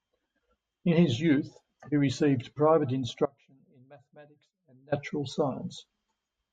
In his youth he received private instruction natural science.